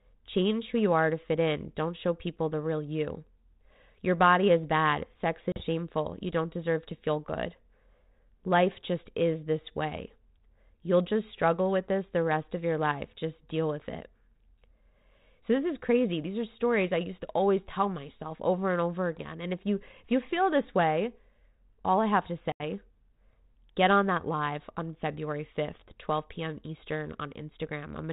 Change who you are to fit in. Don't show people the real you. Your body is bad. Sex is shameful. You don't deserve to feel good. Life just is this way. You'll just struggle with this the rest of your life. Just deal with it. So this is crazy. These are stories I used to always tell myself over and over again. And if you if you feel this way, all I have to say, get on that live on February 5th, 12 p.m. Eastern on Instagram. I'm going